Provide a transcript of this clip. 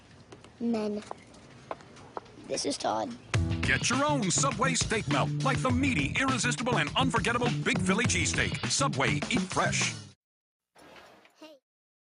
Men. This is Todd. Get your own Subway steak melt, like the meaty, irresistible, and unforgettable Big Philly cheesesteak. Subway, eat fresh. Hey,